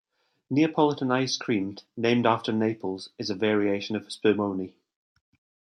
Neapolitan ice cream, named after Naples, is a variation of spumoni.